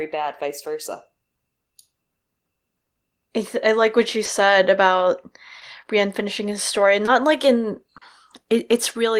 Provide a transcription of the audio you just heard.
bad vice versa. I, th- I like what you said about Brienne finishing his story. Not like in. It, it's really